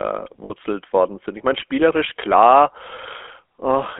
verwurzelt worden sind. Ich meine, spielerisch klar oh,